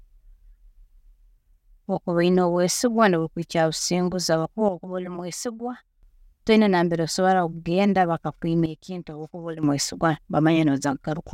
obu okuba oyine obwesigwa nibukuhikya habusinguzi habwokuba obu okuba ori mwesigwa, toine nambere osobola kugenda bakakwiima ekintu habwokuba ori mwesigwa nibamanya noija kugaruka